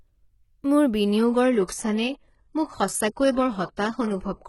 মোৰ বিনিয়োগৰ লোকচানে মোক সঁচাকৈয়ে বৰ হতাশ অনুভৱ